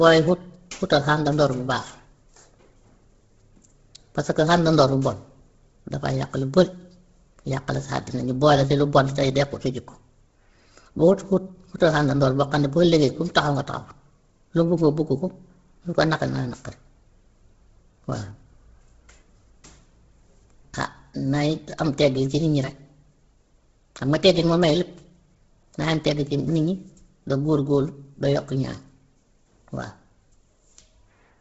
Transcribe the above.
booy xut xutal xàndandoor yu baax, parce que xàndandoor bu bon dafay yàq lu ba- yàqal la sa àddina ñu boole si lu bon te yow nekkut sa jikko. Boo ut xut utal xàndandoor boo xam ne bu ëllëgee fu mu taxaw nga taxaw fa, loo buggoo buggu ko, lu ko naqari na la naqari waa. ah na it am teggin ci nit ñi rek, xam nga teggin mooy maye lépp, nay am teggin ci nit ñi, nga góor-góorlu nga yokk ñaan waa.